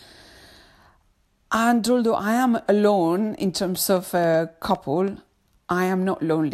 And although I am alone in terms of a couple, I am not lonely.